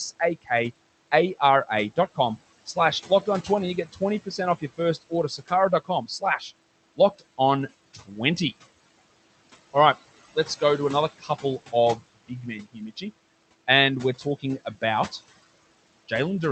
A K A R A dot com slash locked on 20. You get 20% off your first order, sakara.com slash locked Locked on 20. All right, let's go to another couple of big men here, Mitchy. And we're talking about Jalen